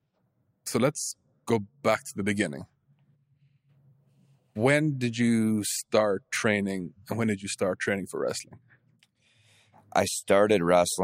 so let's go back to the beginning. When did you start training and when did you start training for wrestling? I started wrestling